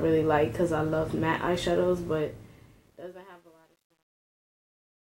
really like because I love matte eyeshadows, but doesn't have a lot of shimmer, and it's really pretty.